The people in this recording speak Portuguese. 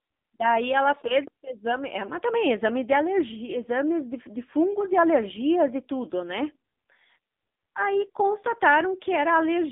Daí ela fez esse exame, é, mas também exame de alergia, exames de, de fungos e alergias e tudo, né? Aí constataram que era